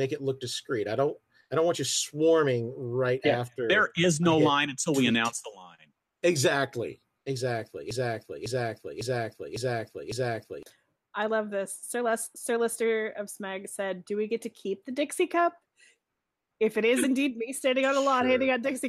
make it look discreet. I don't I don't want you swarming right yeah, after. There is no line until we announce the line. Exactly. Exactly. I love this. Sir, Les- Sir Lister of Smeg said, "Do we get to keep the Dixie cup?" If it is indeed me standing on a lawn sure. handing out Dixie